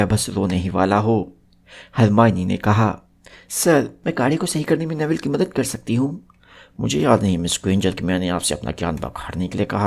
वह बस रोने ही वाला हो हरमाइनी ने कहा सर मैं गाड़ी को सही करने में नेविल की मदद कर सकती हूँ मुझे याद नहीं मिस क्विंजल कि मैंने आपसे अपना ज्ञान बखाड़ने के लिए कहा